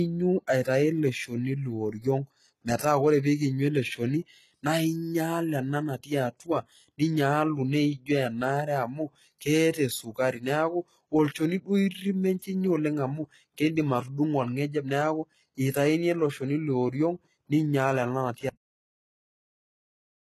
ikinyu aitai ele shoni le oriong, metaa ore pikinyu ele shoni naa inyaal ena natii atua, ninyaalu niijoo ena are amu keata esukari neaku olchoni duo irip pee minya oleng amu kiindim atudung'o olng'ejep neaku eitaini ele shoni le oriong' ninyaal ena natii